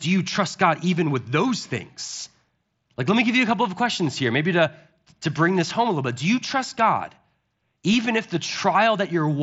do you trust God even with those things? Like, let me give you a couple of questions here, maybe to, to bring this home a little bit. Do you trust God? even if the trial that you're